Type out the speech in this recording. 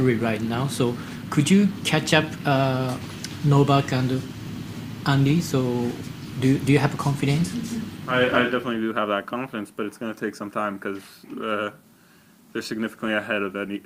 three right now, so could you catch up uh, Novak and Andy? So do, do you have confidence? I, I definitely do have that confidence, but it's going to take some time because uh, they're significantly ahead of any,